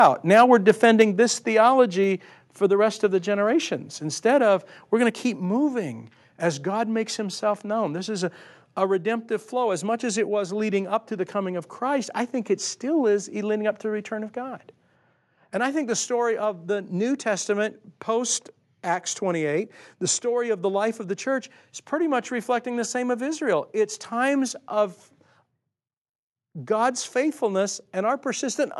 out. Now we're defending this theology for the rest of the generations. Instead of, we're going to keep moving as God makes himself known. This is a, a redemptive flow. As much as it was leading up to the coming of Christ, I think it still is leading up to the return of God. And I think the story of the New Testament post Acts 28, the story of the life of the church is pretty much reflecting the same of Israel. It's times of God's faithfulness and our persistent